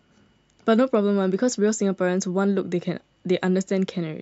but no problem one because real Singaporeans one look they can they understand can